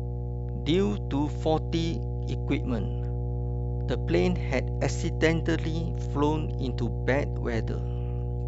due to faulty equipment the plane had accidentally flown into bad weather